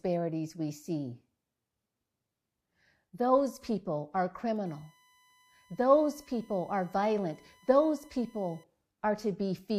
disparities we see. Those people are criminal. Those people are violent. Those people are to be